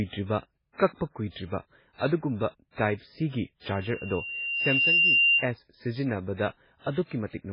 ꯀꯨꯏꯗ꯭ꯔꯤꯕ ꯀꯛꯄ ꯀꯨꯏꯗ꯭ꯔꯤꯕ ꯑꯗꯨꯒꯨꯝꯕ ꯇꯥꯏꯞ ꯁꯤꯒꯤ ꯆꯥꯔꯖꯔ ꯑꯗꯣ ꯁꯦꯝꯁꯪꯒꯤ ꯑꯦꯁ ꯁꯤꯖꯤꯟꯅꯕꯗ ꯑꯗꯨꯛꯀꯤ ꯃꯇꯤꯛ